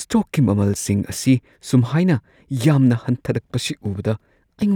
ꯁꯇꯣꯛꯀꯤ ꯃꯃꯜꯁꯤꯡ ꯑꯁꯤ ꯁꯨꯝꯍꯥꯏꯅ ꯌꯥꯝꯅ ꯍꯟꯊꯔꯛꯄꯁꯤ ꯎꯕꯗ